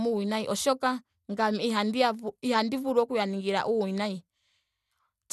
muwinayi oshoka ngame ihandi ya vulu ihandi vulu okuya ningila uuwinayi.